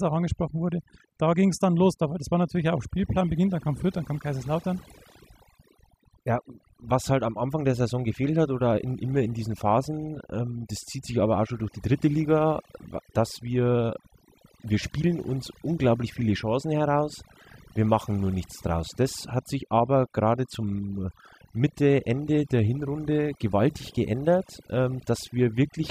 auch angesprochen wurde. Da ging es dann los. das war natürlich auch Spielplanbeginn, dann kam Fürth, dann kam Kaiserslautern. Ja, was halt am Anfang der Saison gefehlt hat oder in, immer in diesen Phasen, ähm, das zieht sich aber auch schon durch die dritte Liga, dass wir, wir spielen uns unglaublich viele Chancen heraus, wir machen nur nichts draus. Das hat sich aber gerade zum äh, Mitte, Ende der Hinrunde gewaltig geändert, ähm, dass wir wirklich